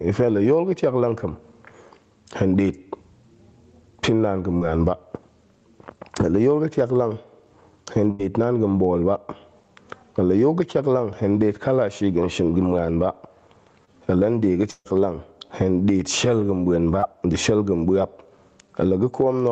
Nie ga̱fe hen la yool ga̱ ƙiaklang kam, hen ɗeet pin naan ga̱n ma̱an ba, hen ya yool ga̱ ƙiaklang, hen ɗeet naan ga̱n ɓool ba, hen la yool ga̱ ƙiaklang hen ɗeet kalashi ga̱n shin, ga̱n ma̱an ba, hen la nɗe ga̱ ƙiaklang, hen ɗeet shiel ga̱n ba̱en ba, nda̱ shiel ga̱n ɓa̱ap, hen la ga̱ ƙoom na̱,